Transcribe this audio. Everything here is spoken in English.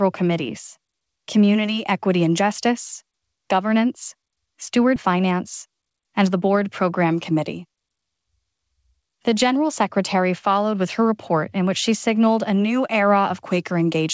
committees community equity and justice, governance, stewardship finance, and the board program committee. The General Secretary followed with her report in which she signaled a new era of Quaker engagement